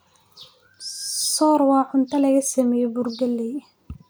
soor waa cunto laga sameeyay bur galley